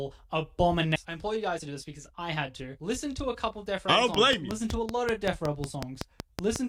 abominations. I implore you guys to do this because I had to. Listen to a couple Def Rebel I don't blame you. Listen to a lot of Def Rebel songs. Listen